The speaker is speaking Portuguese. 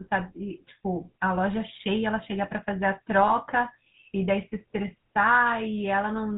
sabe? E, tipo, a loja cheia, ela chegar para fazer a troca e daí se estressar e ela não,